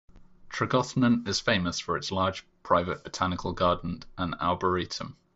Tregothnan is famous for its large private botanical garden and arboretum.